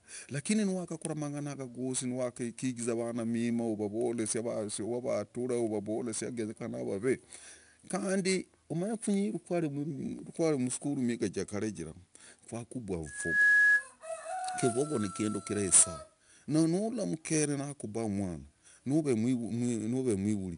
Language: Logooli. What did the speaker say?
Lakini niwakakora amangana yaga gosi wakigiza avana imima uvavole saa wavatura, uvavole xagenyekana vav. kunde umanye kunye rwakwari musukuru imihiga jakare jira kwakubwa iboko. ekeboko nikindu ikirahe sana. nonyora umukere nakuba umwana nove umwivuri